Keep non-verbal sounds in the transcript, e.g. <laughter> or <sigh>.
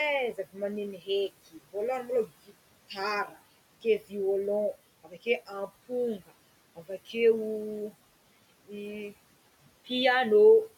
é zavamagnegno eky voalohany maloha gitara, avakeo violon, avakeo amponga, avakeo oo <hesitation> piano,